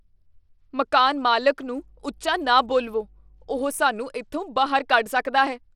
ਮਕਾਨ ਮਾਲਕ ਨੂੰ ਉੱਚਾ ਨਾ ਬੋਲਵੋ। ਉਹ ਸਾਨੂੰ ਇੱਥੋਂ ਬਾਹਰ ਕੱਢ ਸਕਦਾ ਹੈ।